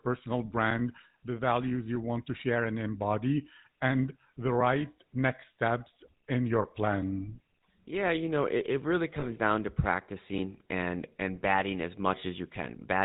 personal brand the values you want to share and embody and the right next steps in your plan yeah you know it, it really comes down to practicing and and batting as much as you can batting